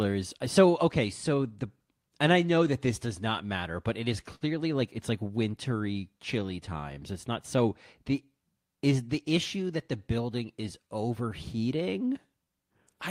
boilers. Uh, so okay, so the and I know that this does not matter, but it is clearly like it's like wintry, chilly times. It's not so the is the issue that the building is overheating. I